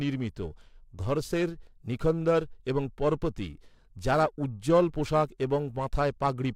নির্মিত, ঘরশের, নিখন্দর এবং পরপতি, যারা উজ্জ্বল পোশাক এবং মাথায় পাগড়ি